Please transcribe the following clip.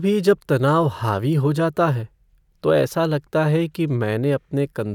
कभी जब तनाव हावी हो जाता है, तो ऐसा लगता है कि मैं अपने कंधों